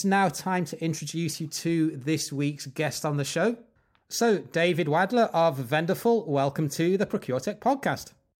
now time to introduce you to this week's guest on the show. So, David Wadler of Vendorful, welcome to the ProcureTech podcast.